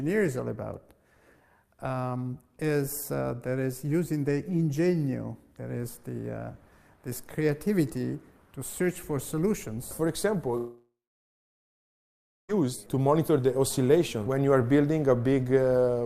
is all about um, is uh, that is using the ingenio, that is the, uh, this creativity to search for solutions. For example, used to monitor the oscillation when you are building a big uh,